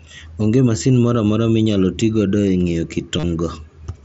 Onge masin moro amora minyalo ti godo e ng'iyo kit tong'go.